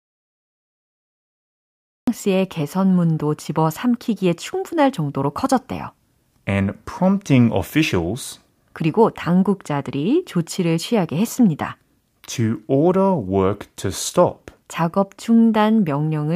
프랑스의 개선문도 집어삼키기에 충분할 정도로 커졌대요. And prompting officials 그리고 당국자들이 조치를 취하게 했습니다. to order work to stop. 작업 중단 명령을